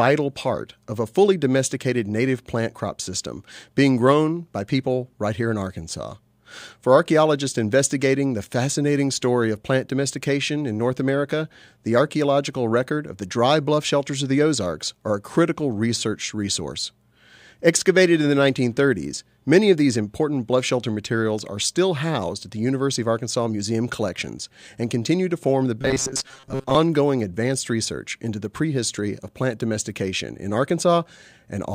vital part of a fully domesticated native plant crop system being grown by people right here in Arkansas. For archaeologists investigating the fascinating story of plant domestication in North America, the archaeological record of the dry bluff shelters of the Ozarks are a critical research resource. Excavated in the 1930s, many of these important bluff shelter materials are still housed at the University of Arkansas Museum collections and continue to form the basis of ongoing advanced research into the prehistory of plant domestication in Arkansas and all